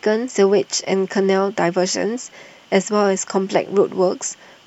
sewage and canal diversions as well as complex road works